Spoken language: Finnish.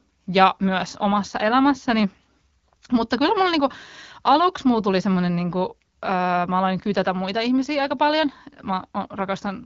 ja myös omassa elämässäni. Mutta kyllä mulla niin kuin, aluksi mulla tuli semmoinen niin kuin, öö, mä aloin kytätä muita ihmisiä aika paljon. Mä rakastan